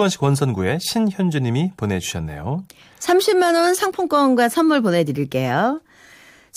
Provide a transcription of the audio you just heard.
수원시 권선구에 신현주 님이 보내주셨네요. 30만 원 상품권과 선물 보내드릴게요.